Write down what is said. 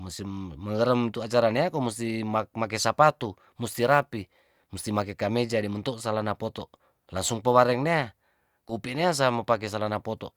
mosem mengerem tu acara nea kong musi mak make sapatu musti rapih musti make kameja dementu salana poto' langsung pawareng nea kupi nea mo pake salana poto